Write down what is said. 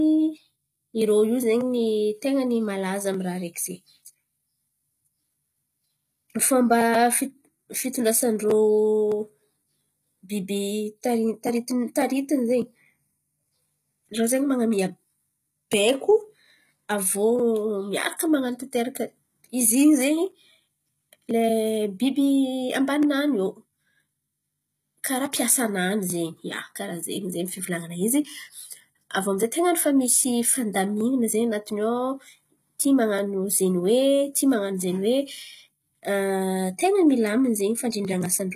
irô io zen̈y tain̈a ny malaza amy raha araiky zen̈y. Fomba fitondrasan-drô biby tary tarity taritiny zen̈y rô man̈amia baiko. Aviô miaraka man̈atanteraka, izy in̈y ze lay biby ambani-nany io karà piasa-nany zen̈y. Ia, karà zen̈y zen̈y ze fivolan̈ana izy. Aviô amizay tain̈a ny misy fandaminan̈a zen̈y anatiny ao ty manano zen̈y oe ty manano zen̈y oe, tain̈a milamin̈y zen̈y fandridran̈a asan-drô.